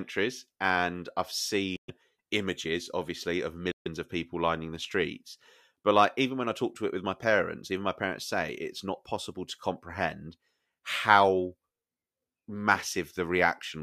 documentaries and I've seen images, obviously, of millions of people lining the streets. But like, even when I talk to it with my parents, even my parents say it's not possible to comprehend how massive the reaction